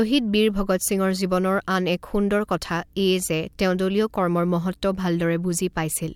শ্বহীদ বীৰ ভগৎ সিঙৰ জীৱনৰ আন এক সুন্দৰ কথা এয়ে যে তেওঁ দলীয় কৰ্মৰ মহত্ব ভালদৰেই বুজি পাইছিল।